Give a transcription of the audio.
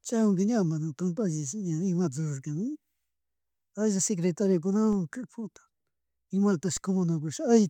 chaywanka ña mana tanto allishi ña nimata mana imata rurarkani, alli secretariokunawan imalatash comupugrurak